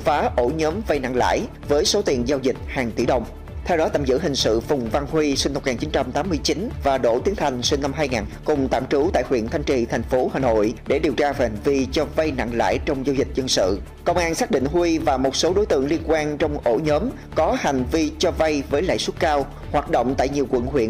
phá ổ nhóm vay nặng lãi với số tiền giao dịch hàng tỷ đồng. Theo đó, tạm giữ hình sự Phùng Văn Huy sinh năm 1989 và Đỗ Tiến Thành sinh năm 2000 cùng tạm trú tại huyện Thanh Trì, thành phố Hà Nội để điều tra về hành vi cho vay nặng lãi trong giao dịch dân sự. Công an xác định Huy và một số đối tượng liên quan trong ổ nhóm có hành vi cho vay với lãi suất cao, hoạt động tại nhiều quận huyện